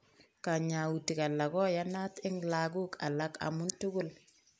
Kanyautik alak koyanat eng lagok alak ama tugul